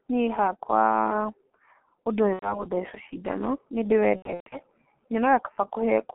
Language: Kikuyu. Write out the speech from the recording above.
Niĩ hakwa, ũndũ ũyũ wagũthecwo cindano nĩ ndĩwendete nyonaga kaba